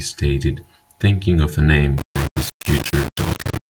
stated, thinking of a name for his future daughter.